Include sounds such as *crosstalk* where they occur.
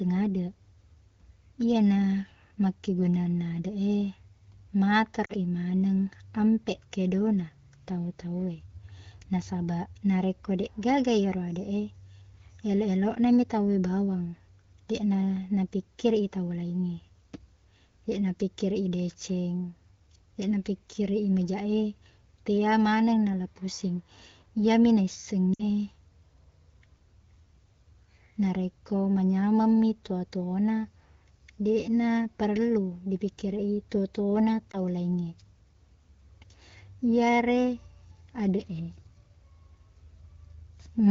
adeq. Iyena makkegunanna adeq e, matoroi maneng ampeq kedona tau tau e. Nasabaq, narekko deqgaga ero adeq e, eloq-eloqna mi tauwe bawang, deqna napikkiriq tau laingnge. Deqna pikkiriq i deceng, deqna pikkiriq i majaq e, tea maneng nala pusing. Iyemi naissengnge *hesitation* narekko manyamengmi tuo-tuona, deqna parellu dipikkiriq i tuo-tuona tau laingnge. Iyare adeq e,